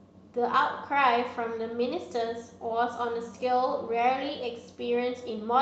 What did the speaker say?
the outcry from the ministers was on a scale rarely experienced in